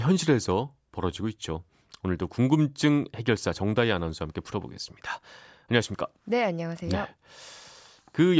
현실에서 벌어지고 있죠. 오늘도 궁금증 해결사 정다희 아나운서와 함께 풀어보겠습니다. 안녕하십니까? 네, 안녕하세요. 네. 그